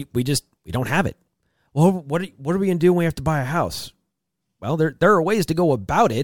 we just we don't have it. Well, what are, what are we going to do when we have to buy a house? Well, there, there are ways to go about it.